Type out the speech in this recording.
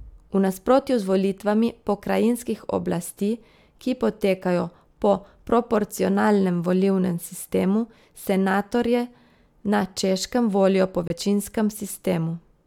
V nasprotju z volitvami pokrajinskih oblasti, ki potekajo po proporcionalnem volilnem sistemu, senatorje na Češkem volijo po večinskem sistemu.